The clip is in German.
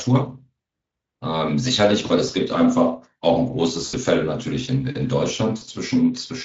Natur. Ähm, sicherlich, weil es gibt einfach auch ein großes Gefälle natürlich in, in Deutschland zwischen, zwischen